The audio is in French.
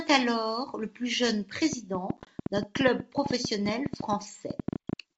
alors le plus jeune président d’un club professionnel français.